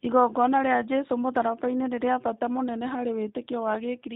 Igongona rĩa Jesũ mũtharaba-inĩ nĩ rĩa bata mũnene harĩ wĩtĩkio wa Gĩkristo.